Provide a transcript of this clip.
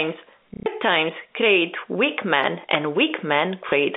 times. Good times create weak men and weak men create